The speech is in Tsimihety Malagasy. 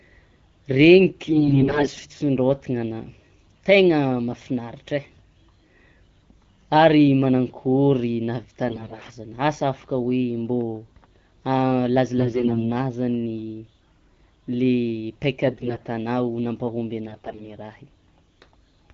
Reniky nahazo fisondrotana anao tegna mahafinaritra e, ary manankôry nahavitanao raha zany, asa afaka hoe mbô lazalazaina aminah zany le paikady nataonao nampahomby ana tamy raha igny.